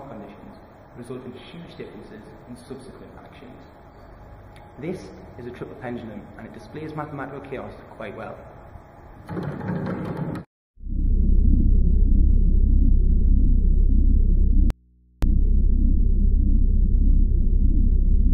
conditions result in huge differences in subsequent actions. This is a triple pendulum and it displays mathematical chaos quite well.